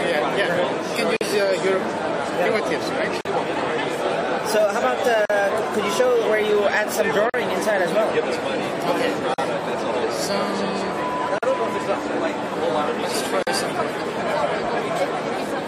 yeah, yeah. You can use uh, your derivatives, yeah. right? So how about, uh, could you show where you add some drawing inside as well? Okay. Some... Let's try something.